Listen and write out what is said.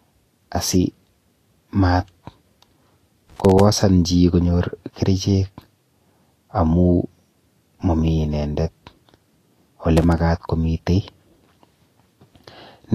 asimatkosan chi konyoru kerichek amu mami inendet ole makat komitei